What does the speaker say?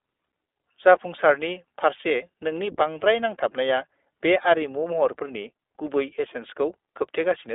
जाफुंसारनि फारसे नोंनि बांद्राय नांथाबनाया बे आरिमु महरफोरनि गुबै एसेन्सखौ खोबथेगासिनो